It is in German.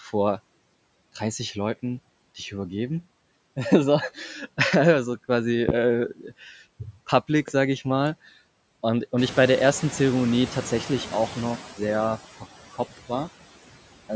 vor 30 Leuten dich übergeben? so, also quasi äh, public, sage ich mal. Und, und ich bei der ersten Zeremonie tatsächlich auch noch sehr verkopft war.